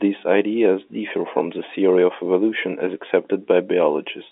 these ideas differ from the theory of evolution as accepted by biologists.